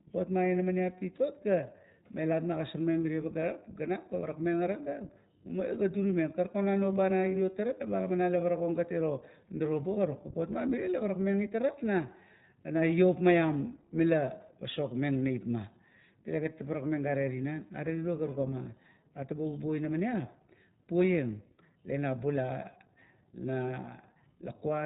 Papot ma inamaniap titot ga melat magosormeng merer pagaep ganam ga parakmeng lara bagarit ga durimeng. Karukan a noba nai iro tara laba agimanang la parakong iro nirobu. Karuk, papot ma mirie la parak meng it na laip maiam mila pasokmeng neipma. Talegat parakmeng gare tinan, are tiro ga tugama, bubuo inamaniap poiang menabula na lakuan